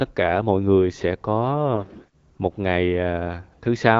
tất cả mọi người sẽ có một ngày thứ sáu